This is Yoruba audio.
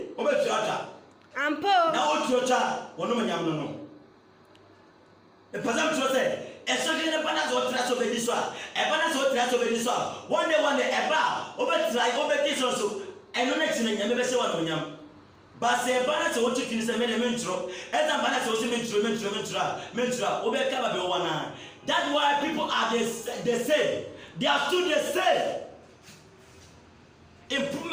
ɔbɛtwerɛ ata. ampo. na ɔtwerɛ ɔtwerɛ a wɔnom nyam no no pasa mi sọ sẹ ẹsọkiri ní bana sọ tira sọ bẹ di sọ a ẹbana e sọ tira sọ bẹ di sọ a one day one day ẹba e ọbẹ tira ọbẹ di sọ so e ẹnu náà ti na nyame bẹ sẹ wọn n'onyam baasi ẹbana sọ wotu kiri sẹ mi na mi nturo ẹsẹ bana sọ wotu mi nturo mi nturo mi nturo mi nturo a ọbẹ kaba bẹ wọn naa that's why people are the, the same they are still the same improvement